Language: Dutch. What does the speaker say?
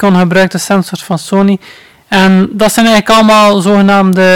gebruikt de sensors van Sony. En dat zijn eigenlijk allemaal zogenaamde